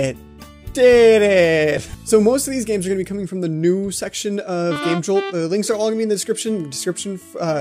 Did it! So most of these games are gonna be coming from the new section of Game Jolt. The links are all gonna be in the description. The description, uh,